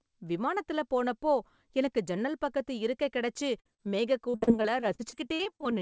விமானத்துல போனப்போ, எனக்கு ஜன்னல் பக்கத்து இருக்கை கெடைச்சு, மேகக் கூட்டங்களை ரசிச்சுக்கிட்டே போனேனே...